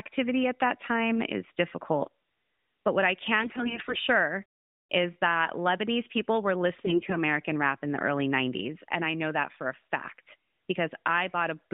activity at that time is difficult. But what I can tell you for sure is that Lebanese people were listening to American rap in the early 90s, and I know that for a fact because I bought a